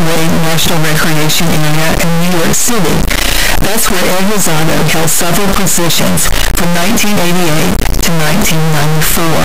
National Recreation Area in New York City. That's where Ed Rizzotto held several positions from 1988 to 1994.